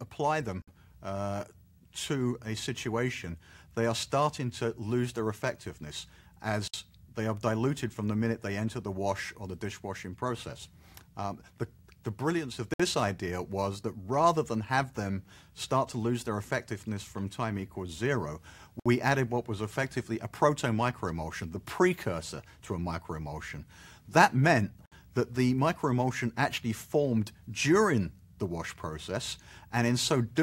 apply them uh, to a situation, they are starting to lose their effectiveness as they are diluted from the minute they enter the wash or the dishwashing process. Um, the, the brilliance of this idea was that rather than have them start to lose their effectiveness from time equals zero, we added what was effectively a proto microemulsion, the precursor to a microemulsion. That meant that the microemulsion actually formed during the wash process, and in so